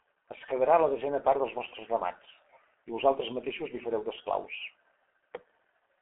Es quedarà la desena part dels vostres ramats, i vosaltres mateixos li fareu d'esclaus.